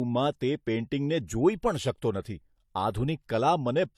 રૂમમાં તે પેઈન્ટિંગને જોઈ પણ શકતો નથી, આધુનિક કલા મને